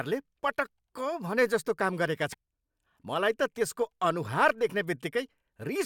पटक्क भनेजस्तो काम गरेका मलाई त त्यसको अनुहार देख्ने बित्तिकै रिस